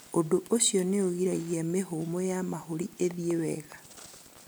Ũndũ ũcio nĩ ũgiragia mĩhũmũ ya mahũri ĩthiĩ wega